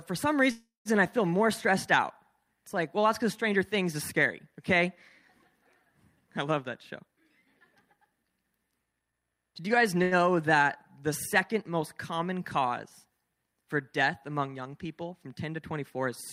for some reason I feel more stressed out. It's like, well, that's because Stranger Things is scary, okay? I love that show. Did you guys know that the second most common cause for death among young people from 10 to 24 is